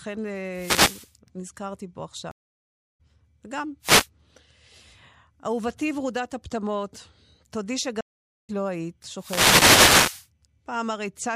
לכן אה, נזכרתי בו עכשיו. וגם, אהובתי ורודת הפטמות, תודי שגם לא היית שוכבת איתך. פעם הרי צצת